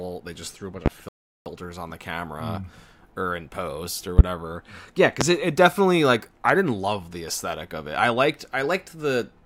whole. They just threw a bunch of filters on the camera. Mm. Or in post or whatever, yeah, because it, it definitely like I didn't love the aesthetic of it. I liked I liked the